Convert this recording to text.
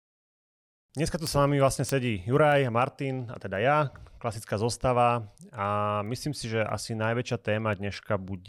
Dneska tu s nami vlastne sedí Juraj, Martin a teda ja, klasická zostava a myslím si, že asi najväčšia téma dneška bude